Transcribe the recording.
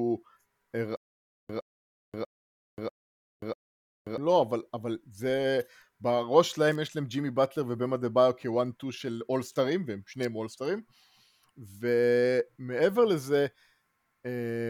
הראה לא, אבל, אבל זה... בראש שלהם יש להם ג'ימי באטלר ובמה דה ביו כוואן טו של אולסטרים, והם שניהם אולסטרים. ומעבר לזה, אמ,